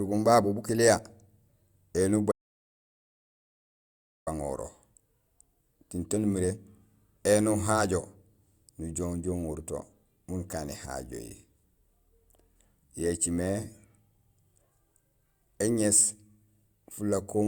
Burugun babu bukiliya éni ubaj ubaŋoro tiin taan umiré ini uhajo nujoow inja uŋorul to miin ukaan éhajohi. Yo écimé éŋéés fulakohum